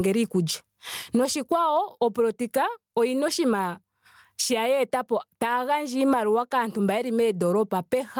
iikulya. Noshikwawo opolitika oyina oshinima shiya yeetapo. taya gandja iimaliwa kaantu mba yeli moondolopa. peha